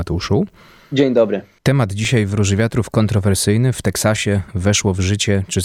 Mateuszu. Dzień dobry. Temat dzisiaj wróży wiatrów kontrowersyjny. W Teksasie weszło w życie, czy